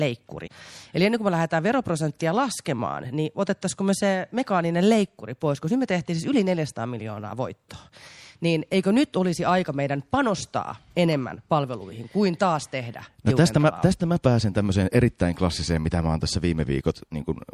leikkuri. Eli ennen kuin me lähdetään veroprosenttia laskemaan, niin otettaisiko me se mekaaninen leikkuri pois, koska nyt me tehtiin siis yli 400 miljoonaa voittoa niin eikö nyt olisi aika meidän panostaa enemmän palveluihin kuin taas tehdä no tästä, mä, tästä mä pääsen tämmöiseen erittäin klassiseen, mitä mä oon tässä viime viikot niin kun